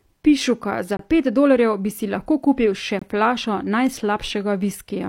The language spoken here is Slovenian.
Pišuka, za pet dolarjev bi si lahko kupil še flašo najslabšega viskija.